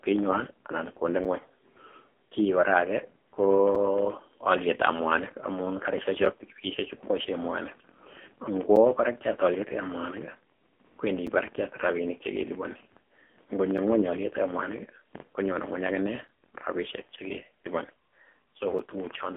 beinywan anan konde ng'weny. Ki kora age ko olyet ab mwanik, amun karisheju ak pikipikisiek chu koboisien mwanik. Nkwo barakiat olyet ab mwanik kwendi barakiat rabinik che keliponi, ngonyo ng'weny olyet ab mwanik, konyone ng'weny ak inee rabishek che keliponi, so ko tuguchondon